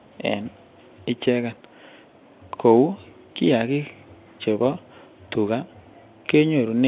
en ichegen kouu kiagik chebo tubo tuga kenyorunen